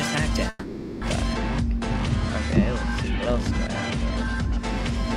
attack damage.